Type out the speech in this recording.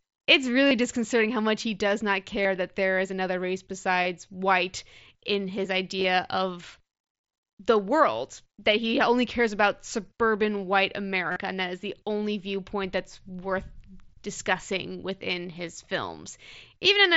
it's really disconcerting how much he does not care that there is another race besides white in his idea of the world that he only cares about suburban white america and that is the only viewpoint that's worth discussing within his films even in